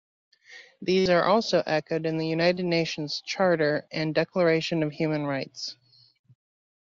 These are also echoed in the United Nations Charter and Declaration of Human Rights.